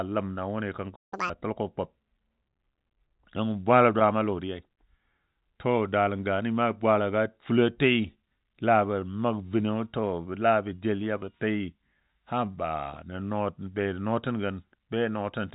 ləm na wʊi kəko bwaala tulkub kub nəngɔ bwaala dwaamɔ a lɔdiya. To dalingani na bwaalaga fulotii laa bə məg bəno to la bə jel yabə tɨɨ habba nən benɔɔtin gən, betinɔɔtin